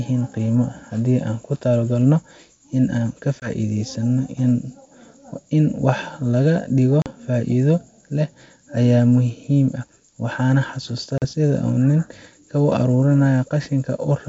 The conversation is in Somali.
qimo hadi an kutalo qalno ini an kafaideysano oo in wax ladigo faido leh ayaa muhim ah waxana xasusta sidha ninka uu qashinka u arurinayo oo